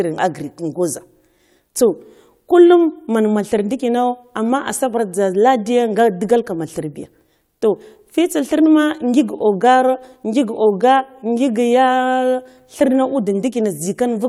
agric in gwoza so kullum man man thire ndikino amma sabur da kaɗiye nga digalka men thire biyo toh fitsa thirne me ngik agira ngik oga ngiik ya thirneude ndikirne zhikan vuk